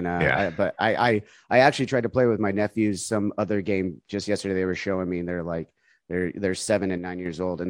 uh yeah. I, but I, I i actually tried to play with my nephews some other game just yesterday they were showing me and they're like they're they're seven and nine years old and